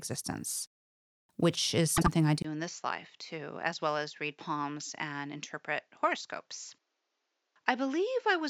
existence, which is something I do in this life too, as well as read palms and interpret horoscopes. I believe I was